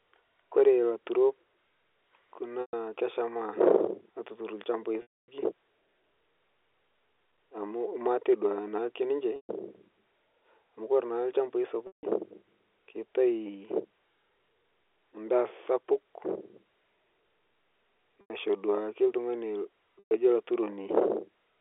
Kore laturok naa keshama atutur lshamba sapuki amu maaate naaduake ninche amu kore naa lshambai sapuki ketai ndaa sapuk loisho ltungana loji laturoni